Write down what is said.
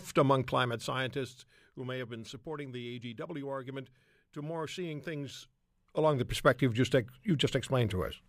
among climate scientists who may have been supporting the AGW argument to more seeing things along the perspective just you just explained to us?